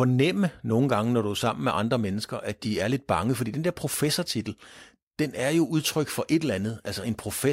fornemme nogle gange, når du er sammen med andre mennesker, at de er lidt bange? Fordi den der professortitel, den er jo udtryk for et eller andet. Altså en professor,